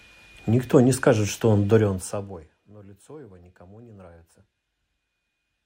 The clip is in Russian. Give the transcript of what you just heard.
Никто не скажет, что он дурен собой, но лицо его никому не нравится.